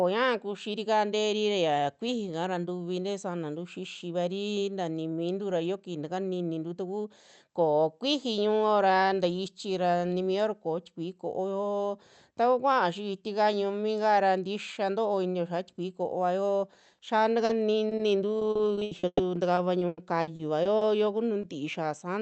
koñaa kuxirika teeri ra xia kuiji kara ntuvi tee sanantu xixivari, ta ni mintu ra yio kiji takaninintu taku koo kuiji ñu'uo ra taichi ra nimio ra ko'o tikui ko'oyo, taku kuao xii kitika yumi kara tixa ntoo inio xaa tikui ko'ovayo, xiao takaninintu iiyo tu takava ñiuu kayuvao yoo kunu ntii xia